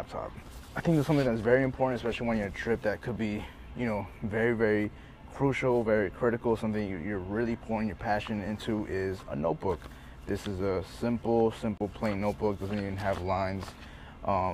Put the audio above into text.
laptop. I think it's something that's very important, especially when you're on a trip that could be, you know, very, very crucial, very critical, something you're really pouring your passion into is a notebook. This is a simple, simple plain notebook. Doesn't even have lines. Um,